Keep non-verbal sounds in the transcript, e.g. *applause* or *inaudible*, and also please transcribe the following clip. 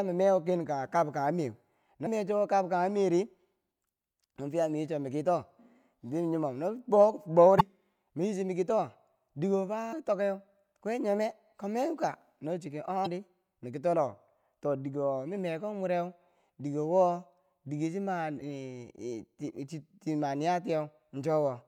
na cheu ya mi mee meuwo kabkaye meu no meu wokeb keye meri mwe fiya min yicho miki to, min nyomomg no bou bou mayi chi maki to, dikewofa kon tokeu we nyo me? ko meu ka? no chiki o- di, miki tono to dike wo mi mekom wureu dike wo dike chike ma *hesitation* chima niya ti yeu cho wo.